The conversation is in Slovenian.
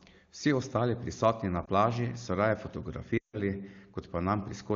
"Vsi ostali prisotni na plaži so raje fotografirali, kot pa nam priskočili